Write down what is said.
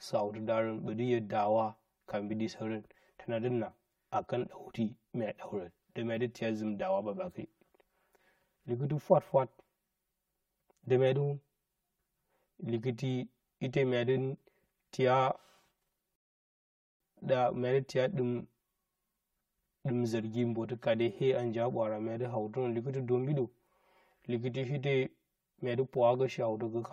sɨ hautɨ darə ɓati yo daawa, ka mbiɗis ərə. təna dɨ naa-a kə ɗawtti mya ɗawrə də mya dɨ tiya zɨm fwat fwat daawa ɓak-naake likɨti fwafwat də mya dɨ likɨti ite mya dɨ tiya mya de tiya ɗim zərgyi mbətɨ-kaade 'ye a njiya ɓwaara mya dɨ hautirə, likɨtɨ-dombiɗə likɨti the mya dɨ pwaarggə shi bautə gə